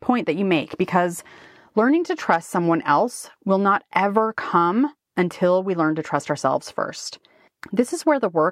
point that you make because learning to trust someone else will not ever come until we learn to trust ourselves first. This is where the work